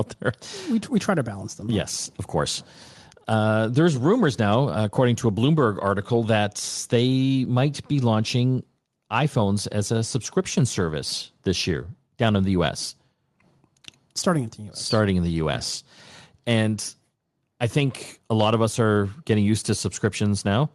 out there. We, we try to balance them. Yes, of course. Uh, there's rumors now, according to a Bloomberg article, that they might be launching iPhones as a subscription service this year down in the U.S. Starting in the U.S. Starting in the U.S. And I think a lot of us are getting used to subscriptions now.